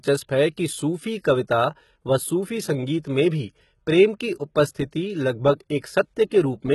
दिलचस्प है कि, सूफ़ी कविता, व सूफ़ी संगीत में भी, प्रेम की उपस्थिति लगभग, एक सत्य के रूप में,